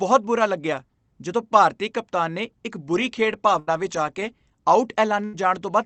ਬਹੁਤ ਬੁਰਾ ਲੱਗਿਆ ਜਦੋਂ ਭਾਰਤੀ ਕਪਤਾਨ ਨੇ ਇੱਕ ਬੁਰੀ ਖੇਡ ਭਾਵਨਾ ਵਿੱਚ ਆ ਕੇ ਆਊਟ ਐਲਾਨੇ ਜਾਣ ਤੋਂ ਬਾਅਦ